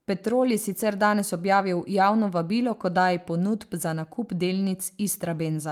Petrol je sicer danes objavil javno vabilo k oddaji ponudb za nakup delnic Istrabenza.